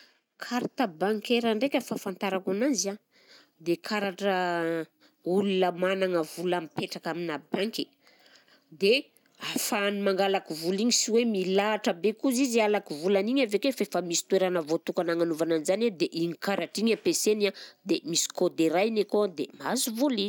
Carte bancaire ndraika fahafantarako ananzy a, dia karatra olona managna vola mipetraka aminà banky, dia ahafahany mangalaka vola igny sy hoe milahatra be koza izy halaka i volany igny avy akeo, fa efa misy toerana voatokana agnanovana an'zany dia iny karatra iny ampiasainy a, dia misy code irahana dia mahazo vola